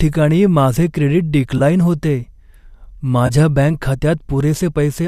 ठिकाणी माझे credit decline होतेय. माझ्या बँक खात्यात पुरेसे पैसे